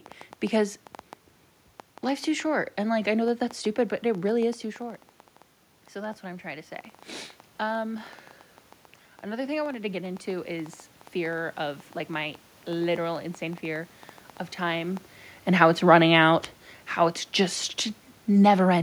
Because life's too short. And like, I know that that's stupid, but it really is too short. So that's what I'm trying to say. Um, Another thing I wanted to get into is fear of like my literal insane fear of time and how it's running out, how it's just never